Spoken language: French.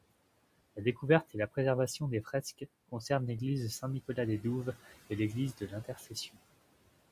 La découverte et la préservation des fresques concerne l'église Saint-Nicolas-des-Douves et l'église de l'Intercession.